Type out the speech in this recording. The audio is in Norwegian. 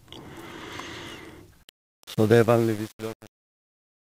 Så det er vanligvis lørdag og søndag.